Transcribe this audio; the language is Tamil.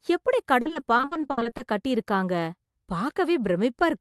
எப்படி கடல்ல பாம்பன் பாலத்தை கட்டி இருக்காங்க! பார்க்கவே பிரமிப்பா